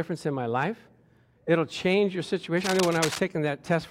difference in my life. It'll change your situation. I know when I was taking that test for